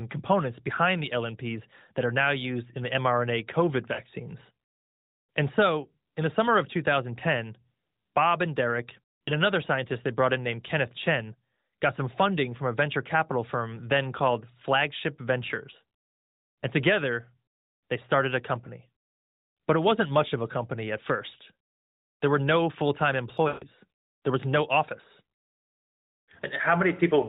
and components behind the LNPs that are now used in the mRNA COVID vaccines. And so, in the summer of 2010, Bob and Derrick, and another scientist they brought in named Kenneth Chien, got some funding from a venture capital firm then called Flagship Ventures. And together, they started a company. But it wasn't much of a company at first. There were no full time employees, there was no office. And how many people